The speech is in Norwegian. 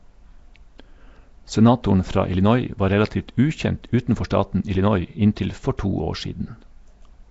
Senatoren fra Illinois var relativt ukjent utenfor staten Illinois inntil for to år siden.